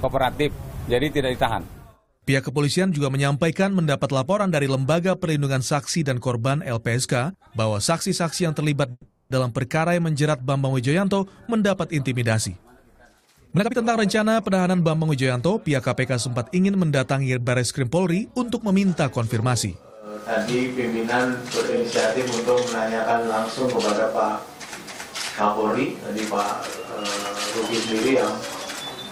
kooperatif, jadi tidak ditahan. Pihak kepolisian juga menyampaikan mendapat laporan dari Lembaga Perlindungan Saksi dan Korban LPSK bahwa saksi-saksi yang terlibat dalam perkara yang menjerat Bambang Wijoyanto mendapat intimidasi. Menanggapi tentang rencana penahanan Bambang Wijoyanto, pihak KPK sempat ingin mendatangi Baris Krim Polri untuk meminta konfirmasi. Tadi pimpinan berinisiatif untuk menanyakan langsung kepada Pak Kapolri, tadi Pak eh, sendiri yang